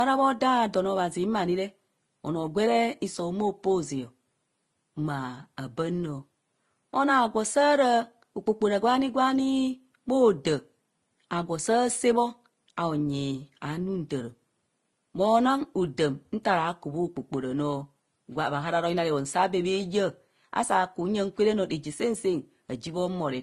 ara bhodro don obhazi mani onoo gwere hiso homopoo hazaa, maa baan o. ona aggwo saa ra okpokpora gwani bhoda agwo saa sạạ bho aunyi aanuntaa ro monang odaam nta raa ku bhokpokpora noo, bhaharara enyina rehon saa bee ahaayaa, esaa ku nya kewune noo, reje saan saan aji bho hum o